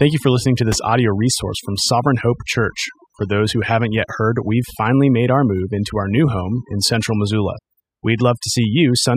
Thank you for listening to this audio resource from Sovereign Hope Church. For those who haven't yet heard, we've finally made our move into our new home in central Missoula. We'd love to see you Sunday